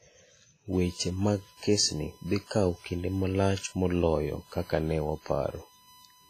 Weche mag kesni dhi kawo kinde malach moloyo kaka ne waparo.